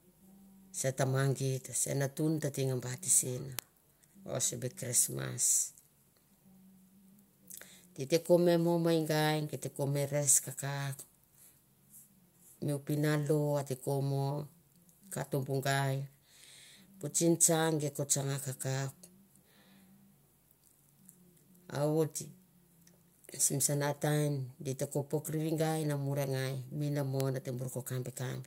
Se tama geit e natun tete nga bat sin. o simi krismas di te ko me mo me ngai geit te ko me res kakauk. Mi pinalo a te ko mo katubu ngai. bu tsintsanggei ko tsanga kakauk, avott sim sana taim di te kop rivi ngai na murengai, mi inamon a te br ko kombi kambi.